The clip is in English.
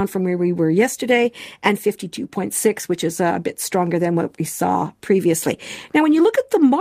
from where we were yesterday. And 52.6, which is a bit stronger than what we saw previously. Now, when you look at the